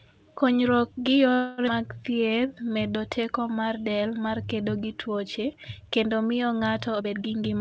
Konyruok gi Yore mag Thieth medo teko mar del mar kedo gi tuoche, kendo miyo ng'ato obed gi ngima